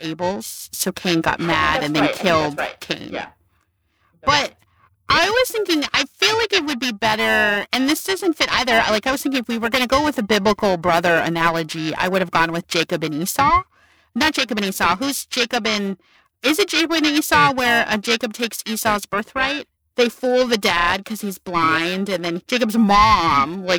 Abel's, so Cain got mad and then right. killed right. Cain. Yeah. But right. I was thinking I feel like it would be better and this doesn't fit either. Like I was thinking if we were going to go with a biblical brother analogy, I would have gone with Jacob and Esau. Not Jacob and Esau. Who's Jacob and is it Jacob and Esau where uh, Jacob takes Esau's birthright? they fool the dad because he's blind and then jacob's mom like